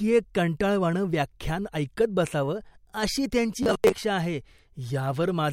एक कंटाळवाणं व्याख्यान ऐकत बसावं अशी त्यांची अपेक्षा आहे यावर माझा